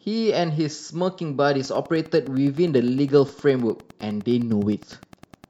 he and his smirking buddies operate within the legal framework and they know it